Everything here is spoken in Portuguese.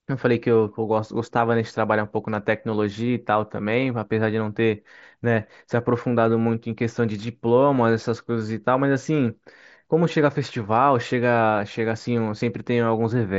eu falei que eu, que eu gosto, gostava, né, de trabalhar um pouco na tecnologia e tal também, apesar de não ter, né, se aprofundado muito em questão de diplomas, essas coisas e tal, mas assim, como chega festival, chega, chega assim, um- sempre tem alguns